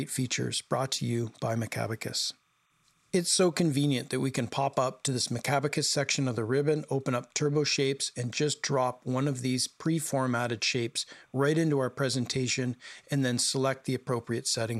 features brought to you by Macabacus. It's so convenient that we can pop up to this Macabacus section of the ribbon, open up Turbo Shapes, and just drop one of these pre-formatted shapes right into our presentation and then select the appropriate setting